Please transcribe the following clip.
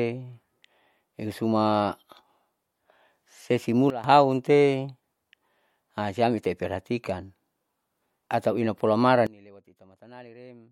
ihusuma sesimula haunte siam itae perhatikan atau ina polamara nilewat itamatanali riem.